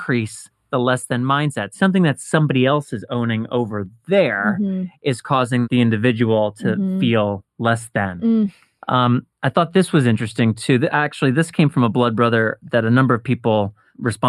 increase the less than mindset. Something that somebody else is owning over there mm-hmm. is causing the individual to mm-hmm. feel less than. Mm. Um, I thought this was interesting too. Actually, this came from a blood brother that a number of people responded